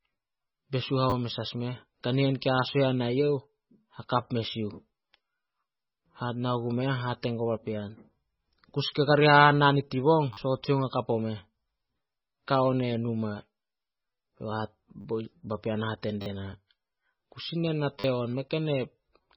besu haome as meh. Kanihen ke haso yanai youh, hakap mes yuh. Nao gumeh hate guo papean, "Kus ke kari hahan na nit i bong, soot sioung hakap omeh, kao ne eh numa. Papean hate die na, "Kus i nen nate on, mei ken e